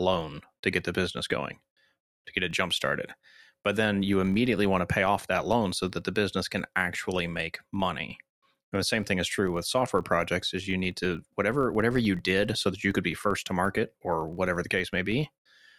loan to get the business going, to get it jump started. But then you immediately want to pay off that loan so that the business can actually make money. And the same thing is true with software projects is you need to whatever whatever you did so that you could be first to market or whatever the case may be,